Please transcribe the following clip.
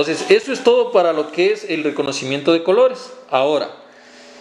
Entonces, eso es todo para lo que es el reconocimiento de colores. Ahora,